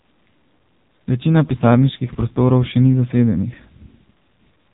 Večina pisarniških prostorov še ni zasedenih.